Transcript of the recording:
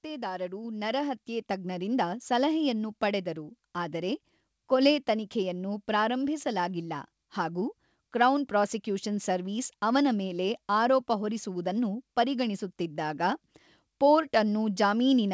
ಪತ್ತೆದಾರರು ನರಹತ್ಯೆ ತಜ್ಞರಿಂದ ಸಲಹೆಯನ್ನು ಪಡೆದರು ಆದರೆ ಕೊಲೆ ತನಿಖೆಯನ್ನು ಪ್ರಾರಂಭಿಸಲಾಗಿಲ್ಲ ಹಾಗು ಕ್ರೌನ್ ಪ್ರಾಸಿಕ್ಯೂಷನ್ ಸರ್ವಿಸ್ ಅವನ ಮೇಲೆ ಆರೋಪ ಹೊರಿಸುವುದನ್ನು ಪರಿಗಣಿಸುತ್ತಿದ್ದಾಗ, ಪೋರ್ಟ್ ಅನ್ನು ಜಾಮೀನಿನ